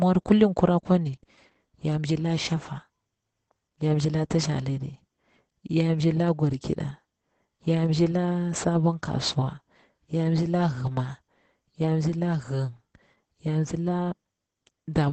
mwani ya mshi la shaffa, ya mshi laa tasha alede, ya mshi la garkida, ya mshi laa sabon kasuwa, yamshi la hima, ya mshi la hing, ya mshi la na bamu